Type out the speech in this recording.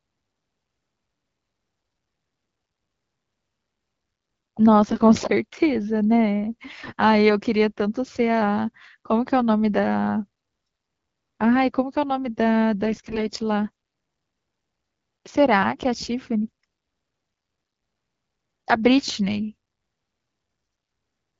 Nossa, com certeza, né? Ai, eu queria tanto ser a... Como que é o nome da... Ai, como que é o nome da, da esquelete lá? Será que é a Tiffany? A Britney.